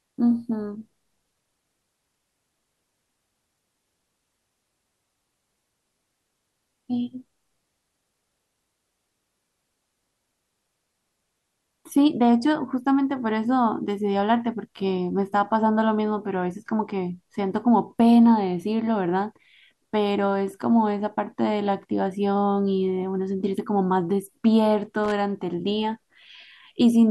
ujú, Sí, Sí, de hecho, justamente por eso decidí hablarte porque me estaba pasando lo mismo, pero a veces como que siento como pena de decirlo, ¿verdad? pero es como esa parte de la activación y de uno sentirse como más despierto durante el día y sin